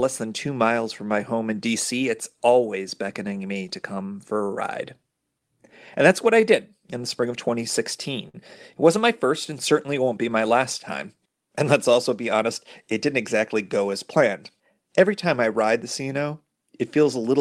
less than two miles from my home in DC, it's always beckoning me to come for a ride. And that's what I did in the spring of 2016. It wasn't my first and certainly won't be my last time. And let's also be honest, it didn't exactly go as planned. Every time I ride the C&O, it feels a little